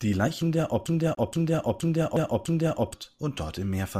Die Leichen der Opfer gebracht und dort im Meer